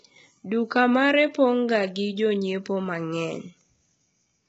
duka mare pong' ga gi jonyiepo mang'eny